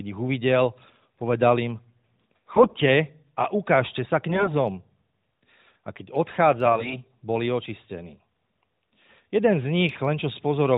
Keď ich uvidel, povedal im, chodte a ukážte sa kňazom. A keď odchádzali, boli očistení. Jeden z nich, len čo spozoroval,